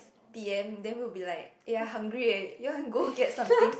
p_m then we'll be like eh I hungry eh you want go get something